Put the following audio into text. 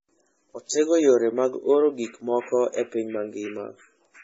Otego yore mag oro gik moko e piny mangima.